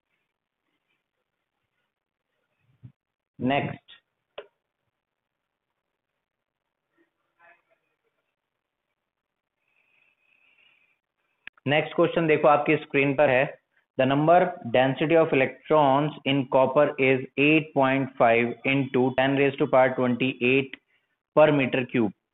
next next question देखो आपकी screen पर है the number density of electrons in copper is 8.5 into 10 raised to power 28 per meter cube.